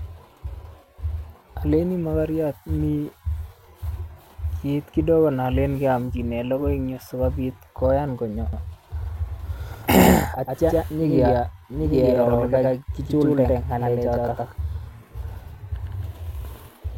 oleini mokoriot mi kit kidogo neolen keomchinen logoi en yu sikobit koyan konyo ak kitio inyo inyokiro ilekakichulde ng'alechoton.